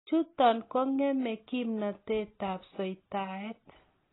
Chuton kong'eme kimnotetab soitaet.